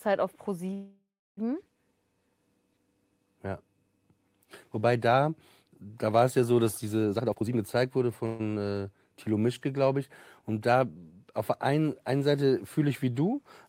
auf Pro 7. Ja. Wobei da da war es ja so, dass diese Sache da auf Pro7 gezeigt wurde von äh, Thilo Mischke, glaube ich. Und da auf der einen, einen Seite fühle ich wie du,